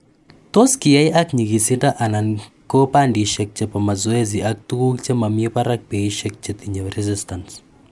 Tos kiyai ak nyikisindo �anan ko bandishek chebo mazoezi ak tuguuk che mami parak peishek chetinye reistance.